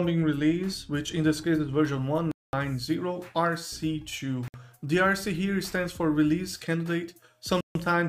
release, which in this case is version 190 RC2. The RC here stands for Release Candidate Sometimes